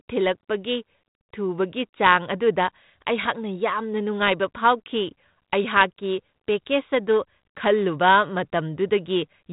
ꯊꯤꯜꯂꯛꯄꯒꯤ ꯊꯨꯕꯒꯤ ꯆꯥꯡ ꯑꯗꯨꯗ ꯑꯩꯍꯥꯛꯅ ꯌꯥꯝꯅ ꯅꯨꯡꯉꯥꯏꯕ ꯐꯥꯎꯈꯤ ꯫ ꯑꯩꯍꯥꯛꯀꯤ ꯄꯦꯀꯦꯖ ꯑꯗꯨ ꯈꯜꯂꯨꯕ ꯃꯇꯝꯗꯨꯗꯒꯤ